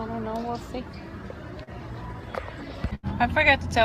don't know, we'll see. I forgot to tell